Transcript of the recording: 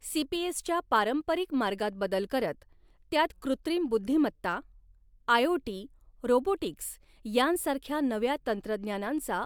सीपीएसच्या पारंपरिक मार्गात बदल करत, त्यात कृत्रिम बुद्धीमत्ता, आयओटी, रोबोटिक्स यांसारख्या नव्या तंत्रज्ञनांचा